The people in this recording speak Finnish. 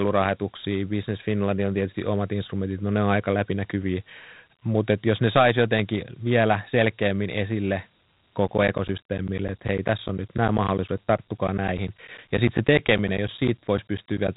kokeilurahoituksia, Business Finland on tietysti omat instrumentit, no ne on aika läpinäkyviä. Mutta jos ne saisi jotenkin vielä selkeämmin esille koko ekosysteemille, että hei, tässä on nyt nämä mahdollisuudet, tarttukaa näihin. Ja sitten se tekeminen, jos siitä voisi pystyä vielä